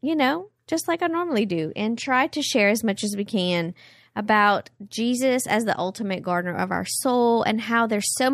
you know, just like I normally do, and try to share as much as we can about Jesus as the ultimate gardener of our soul and how there's so